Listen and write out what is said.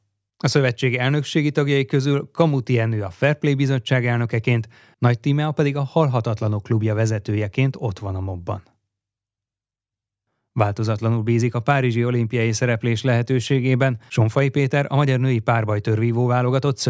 A szövetség elnökségi tagjai közül Kamuti Enő a Fairplay bizottság elnökeként, Nagy Tímea pedig a Halhatatlanok klubja vezetőjeként ott van a mobban. Változatlanul bízik a Párizsi olimpiai szereplés lehetőségében Sonfai Péter, a magyar női párbajtörvívó válogatott